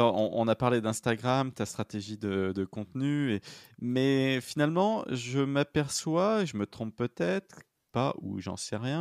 Alors, on, a parlé d'Instagram, ta stratégie de, contenu, et, mais finalement, je m'aperçois, je me trompe peut-être, pas ou j'en sais rien,